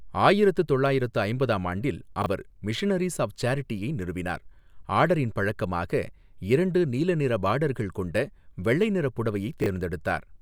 ஆயிரத்து தொள்ளாயிரத்து ஐம்பதாம் ஆண்டில், அவர் மிஷனரீஸ் ஆஃப் சேரிட்டியை நிறுவினார், ஆர்டரின் பழக்கமாக இரண்டு நீல நிற பார்டர்கள் கொண்ட வெள்ளை நிற புடவையைத் தேர்ந்தெடுத்தார்.